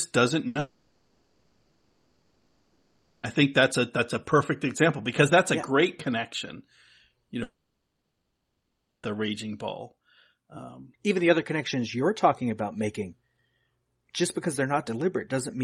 doesn't know I think that's a, that's a perfect example because that's a yeah. great connection. You know, the raging bull. Um, Even the other connections you're talking about making, just because they're not deliberate doesn't mean